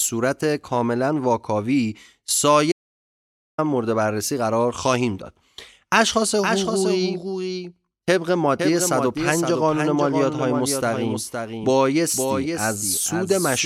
صورت کاملا واکاوی سایر مورد بررسی قرار خواهیم داد اشخاص حقوقی طبق ماده 105 قانون مالیات های مستقیم بایستی از سود مشمول